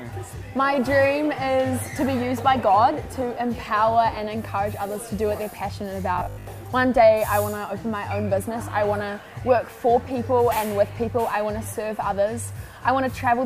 My dream is to be used by God to empower and encourage others to do what they're passionate about. One day I want to open my own business. I want to work for people and with people. I want to serve others. I want to travel